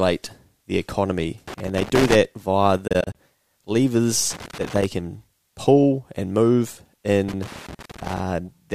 the economy. And they do that via the levers that they can pull and move in uh,